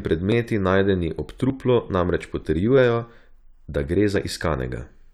predmeti najdeni ob truplu namreč potrjujejo, da gre za iskanega.